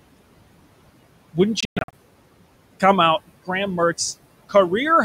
wouldn't you know, come out, Graham Mertz, career